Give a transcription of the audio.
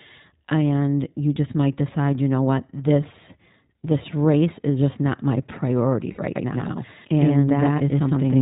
And you just might decide, you know what, this this race is just not my priority right now. And that is something